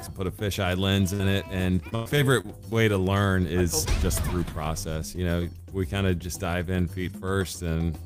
and put a fisheye lens in it. And my favorite way to learn is just through process. You know, we kind of just dive in feet first and